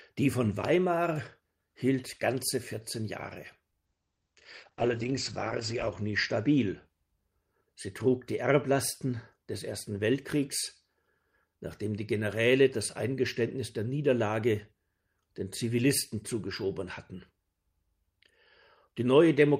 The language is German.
Die von Weimar hielt ganze 14 Jahre. Allerdings war sie auch nie stabil. Sie trug die Erblasten des Ersten Weltkriegs, nachdem die Generäle das Eingeständnis der Niederlage den Zivilisten zugeschoben hatten. Die neue